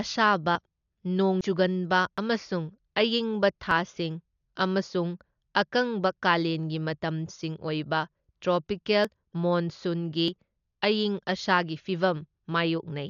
ꯑꯁꯥꯕ, ꯅꯣꯡ ꯆꯨꯒꯟꯕ ꯑꯃꯁꯨꯡ ꯑꯌꯤꯡꯕ ꯊꯥꯁꯤꯡ ꯑꯃꯁꯨꯡ ꯑꯀꯪꯕ ꯀꯥꯂꯦꯟꯒꯤ ꯃꯇꯝꯁꯤꯡ ꯑꯣꯏꯕ ꯇ꯭ꯔꯣꯄꯤꯀꯦꯜ ꯃꯣꯟꯁꯨꯟꯒꯤ ꯑꯌꯤꯡ ꯑꯁꯥꯒꯤ ꯐꯤꯚꯝ ꯃꯥꯢꯌꯣꯛꯅꯩ꯫